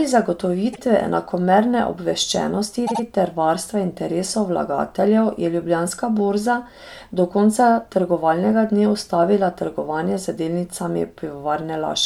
zagotovitve enakomerne obveščenosti ter varstva interesov vlagateljev je Ljubljanska borza do konca trgovalnega dne ustavila trgovanje z delnicami Pivovarne